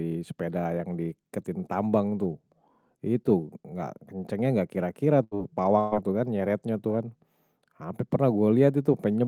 dari sepeda yang diketin tambang. Kencangnya nggak kira-kira, pawangnya nyeretnya. Sampai pernah gue lihat itu, sampai